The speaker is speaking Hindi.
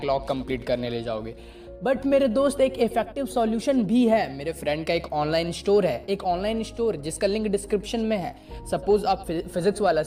बैकलॉग कंप्लीट करने ले जाओगे बट मेरे दोस्त एक इफेक्टिव सॉल्यूशन भी है मेरे फ्रेंड का एक ऑनलाइन स्टोर है एक ऑनलाइन स्टोर जिसका लिंक डिस्क्रिप्शन में है सपोज आप फिजिक्स वाला